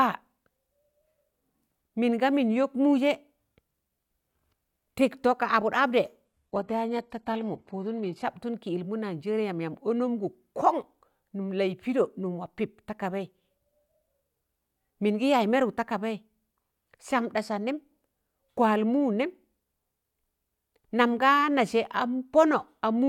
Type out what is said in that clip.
waa, mịm ga mịn yọk mụụjẹ, tịktọ ka abụd- abdẹ, watụ yaan yatta talmụ pụụdụn mịn sabtụn kịyịlmụ Naịjẹrịyam yamb ọnọmgị kọn nụm laịpịdọ nụm wa pịp ta kabaị, mịn gị yaaz mẹrụk ta kabaị sam ɗasa nẹm, kwal mụụ nẹm nam ga nasẹ a an pọnọ, a mụụnọ